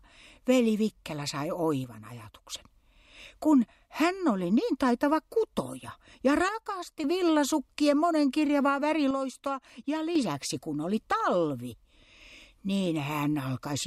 veli Vikkelä sai oivan ajatuksen kun hän oli niin taitava kutoja ja rakasti villasukkien monenkirjavaa väriloistoa ja lisäksi kun oli talvi, niin hän alkaisi